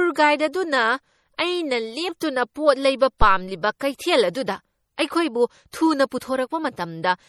guide ꯑꯗꯨꯅ ꯑꯩꯅ ꯂꯦꯞꯇꯨꯅ ꯄꯣꯠ ꯂꯩꯕ ꯄꯥꯝꯂꯤꯕ ꯀꯩꯊꯦꯜ ꯑꯗꯨꯗ ꯑꯩꯈꯣꯏꯕꯨ ꯊꯨꯅ ꯄꯨꯊꯣꯔꯛꯄ ꯃꯇꯝꯗ